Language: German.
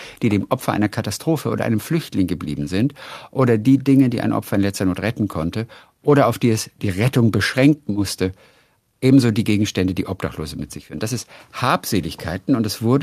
die dem Opfer einer Katastrophe oder einem Flüchtling geblieben sind, oder die Dinge, die ein Opfer in letzter Not retten konnte, oder auf die es die Rettung beschränken musste, ebenso die Gegenstände, die Obdachlose mit sich führen. Das ist Habseligkeiten und es wurde